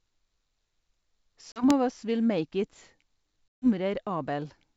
- «Some of us will make it», humrer Abel.